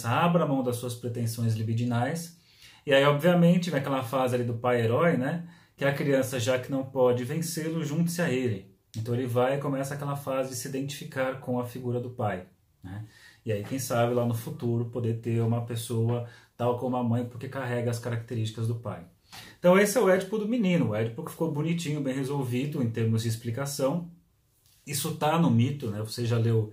abra mão das suas pretensões libidinais. E aí, obviamente, vem aquela fase ali do pai herói, né? que a criança, já que não pode vencê-lo, junte-se a ele. Então ele vai e começa aquela fase de se identificar com a figura do pai. Né? E aí, quem sabe, lá no futuro, poder ter uma pessoa tal como a mãe, porque carrega as características do pai. Então esse é o Édipo do menino, o Édipo que ficou bonitinho, bem resolvido em termos de explicação. Isso está no mito, né? Você já leu